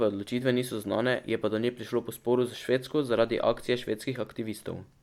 odločitve niso znane, je pa do nje prišlo po sporu s Švedsko zaradi akcije švedskih aktivistov.